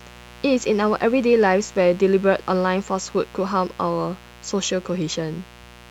IT is in our everyday lives where deliberate online falsehoods could harm our social cohesion